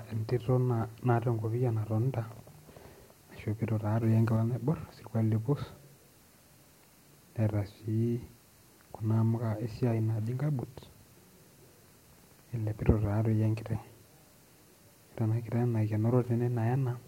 entito natonta naishopito enkila naibor wesirkuali pus eeta Sii kuna amuka esiai naji kamputs ellepito enkiteng ore enakiteng naikenoro naena